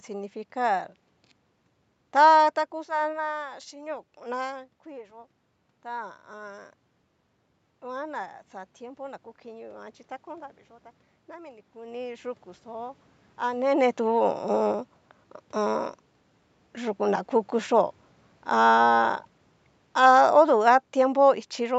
significar, ta- ta kuxana ná, xhinio na kuiyó, ta nguan na xa tiempo na ku kinio guan chí ta kon davii yó tá, nmini kuni yukuxó a nenetu ho o on. a yuku na ku kuxhio, ha a oduga tiempo ichíi yo'o